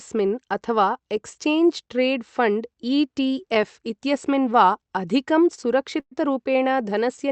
इत्यस्मिन् अथवा exchange trade fund ETF इत्यस्मिन् वा अधिकं सुरक्षितरूपेण धनस्य